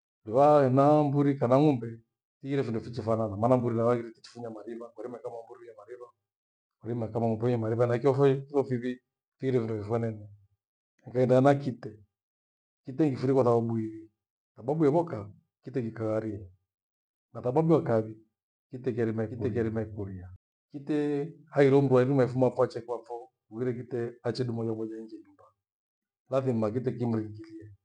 Vana mburi kana ng'ombe kighire vindo vichifanana maana mburi haaghire ichifunya mariva, mariva kama mburi ehe mariva kama ng'ombe ena mariva na hikyo ipho fivi fighire findo fifanene. Ngenda na kite, kite nikifirie kwasababu iwi sababu evoka kite kikaari na thababu ya kawi kite chairima ikuria. Kite haghire mndu arima ifumapho ache kwafo mghire kite achedumwanya mwenye aingie nyumba lazima kite kimwringilie